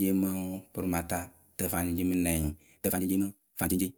mɨ pǝrɩmata, tǝfaŋceŋceŋ mɨ nɛŋ, tǝfaŋceŋceŋ mɨ faŋceŋceŋ,